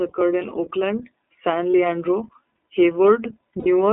occurred in Oakland, San Leandro, Hayward, Newark